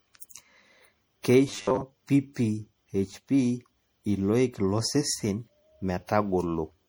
keisho PPHP iloik lo sesen metagolo